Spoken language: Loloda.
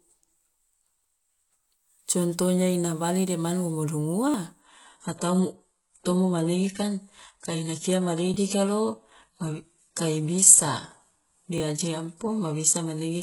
contohnya ina bale de manu wo modong ua? Atau tomo ma lenge kan ka ina kia ma dei dika lo ma i kai bisa, de aje ampong ma bisa mage